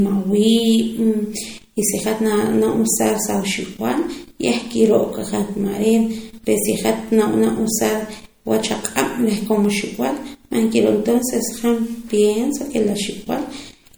awiiib' y si hat na'anam usar sa axii'b'al yah kiro'ka hat mareen pero si hat nab'anam usar wach aq'ab' reh como xii'b'al man kiroo ta entonces han pienso ke la xiib'al